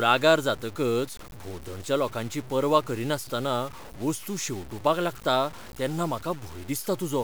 रागार जातकच भोंवतणच्या लोकांची पर्वा करिनासतना वस्तू शेंवटूपाक लागता तेन्ना म्हाका भंय दिसता तुजो.